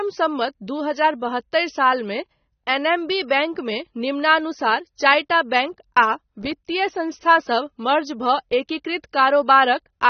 सम्वत दू हजार बहत्तरि सालमे एनएमबी बैङ्कमे निम्नाुसारक चारिटा बैङ्क आ वित्तिय संस्थासब मर्ज भऽ एकिकृत कारोबारक